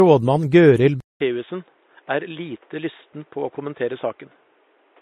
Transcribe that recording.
rådmann Gøril Bertheussen er lite lysten på å kommentere saken.